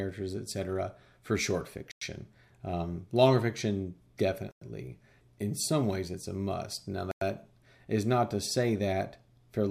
characters, etc., for short fiction. Um, longer fiction, definitely. In some ways, it's a must. Now, that is not to say that for